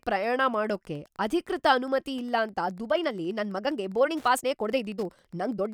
ಪ್ರಯಾಣ ಮಾಡೋಕೆ ಅಧಿಕೃತ ಅನುಮತಿ ಇಲ್ಲಾಂತ ದುಬೈಯಲ್ಲಿ ನನ್ ಮಗಂಗೆ ಬೋರ್ಡಿಂಗ್ ಪಾಸ್‌ನೇ ಕೊಡ್ದೇ ಇದ್ದಿದ್ದು ನಂಗ್ ದೊಡ್ಡ್‌